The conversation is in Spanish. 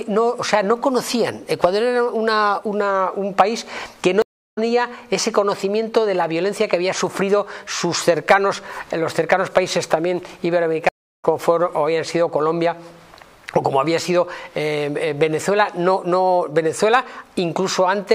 no, o sea, no conocían. Ecuador era una, un país que no tenía ese conocimiento de la violencia que había sufrido sus cercanos, los cercanos países también iberoamericanos como fueron, habían sido Colombia o como había sido eh, eh, Venezuela, no, Venezuela incluso antes